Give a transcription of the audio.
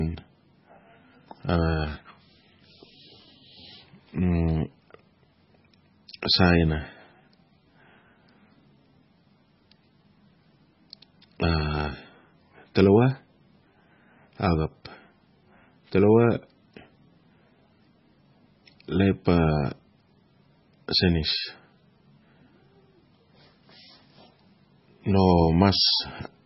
sa aina. A talawa axap. talawa life a senis no mas